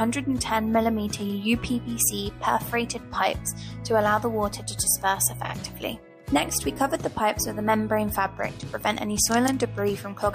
110mm UPVC perforated pipes to allow the water to disperse effectively. Next, we covered the pipes with a membrane fabric to prevent any soil and debris from clogging